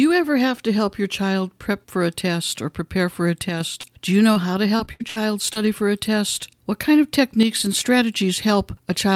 you ever have to help your child prep for a test or prepare for a test? Do you know how to help your child study for a test? What kind of techniques and strategies help a child